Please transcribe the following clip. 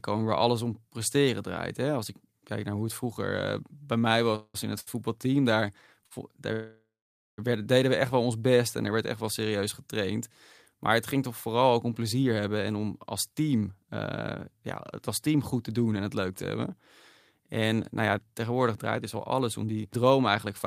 komen waar alles om presteren draait. Hè? Als ik kijk naar hoe het vroeger eh, bij mij was in het voetbalteam, daar, daar deden we echt wel ons best en er werd echt wel serieus getraind. Maar het ging toch vooral ook om plezier hebben en om als team, eh, ja, het als team goed te doen en het leuk te hebben. En nou ja, tegenwoordig draait dus al alles om die droom eigenlijk